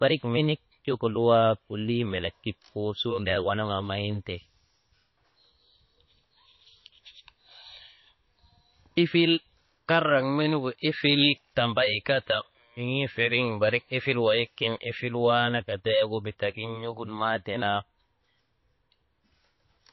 barik menik tik luwaa kulii melek ti kuu suŋ wanaŋaa mayinte. Ifil karak menigu ifil tambay ka ti miŋi feriŋ barik ifil wayikgin ifil waanaka deegu bitagin maatee naa.